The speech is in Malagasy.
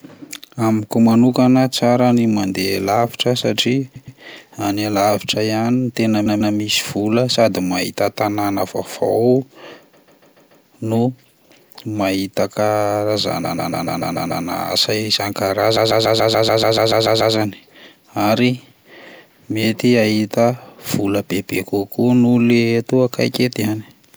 Amiko manokana tsara ny mandeha lavitra satria any alavitra ihany no tena misy vola sady mahita tànana vaovao no mahita karazana asa isan-karazany ary mety ahita vola bebe kokoa noho le eto akaiky eto ihany.